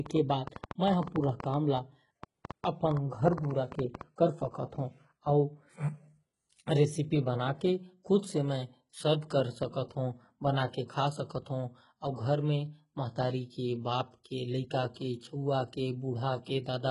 जहु और रेसिपी के खुद से बना सकत हो। और लाइक दादा